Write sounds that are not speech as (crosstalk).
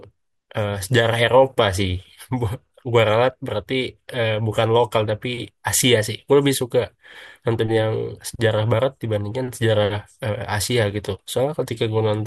eh, sejarah Eropa sih. (laughs) Gue ralat berarti eh, bukan lokal tapi Asia sih. Gue lebih suka nonton yang sejarah Barat dibandingkan sejarah eh, Asia gitu. Soalnya ketika gue nonton